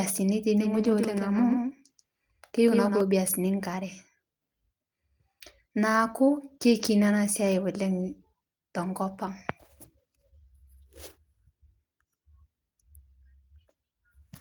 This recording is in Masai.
biasini oleng amu keyeu naa kulo biasini nkaree naaku keikini ana siai oleng' tonkopang'.